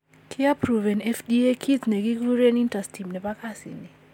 Kiapproven FDA kit ne giguren interstim Nepo kasini.